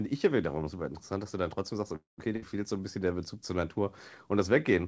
finde ich ja wiederum super interessant, dass du dann trotzdem sagst, okay, dir fehlt so ein bisschen der Bezug zur Natur und das Weggehen.